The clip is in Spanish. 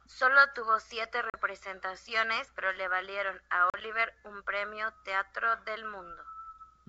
Solo tuvo siete representaciones, pero le valieron a Oliver un Premio Theatre World.